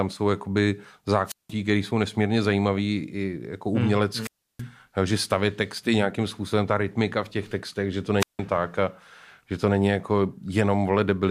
tam jsou jakoby zákoutí, které jsou nesmírně zajímavý i jako hmm. umělecky, hmm. že stavět texty nějakým způsobem, ta rytmika v těch textech, že to není jen tak a, že to není jako jenom vole